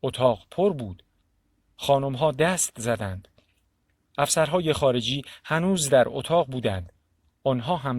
اتاق پر بود. خانم ها دست زدند. افسرهای خارجی هنوز در اتاق بودند. آنها هم